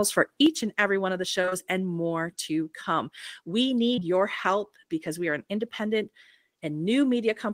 for each and every one of the shows and more to come. We need your help because we are an independent and new media company here